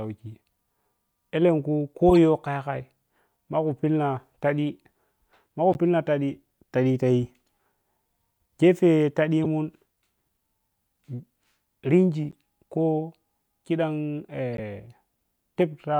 sauki elenku koyowka yagai magu pilla na tadi tadi amgu pilladai tayi ko chidam